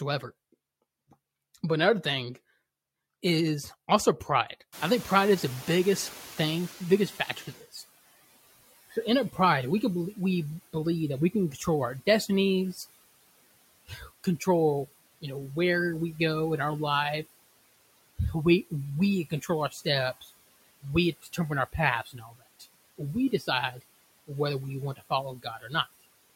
whatsoever. But another thing is also pride. I think pride is the biggest thing, biggest factor to this. So in a pride, we can we believe that we can control our destinies, control you know where we go in our life. We we control our steps, we determine our paths and all that. We decide whether we want to follow God or not,